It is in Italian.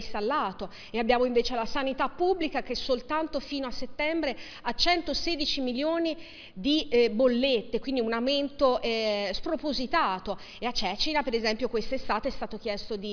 installato e abbiamo invece la sanità pubblica che soltanto fino a settembre ha 116 milioni di eh, bollette, quindi un aumento eh, spropositato e a Cecina per esempio quest'estate è stato chiesto di,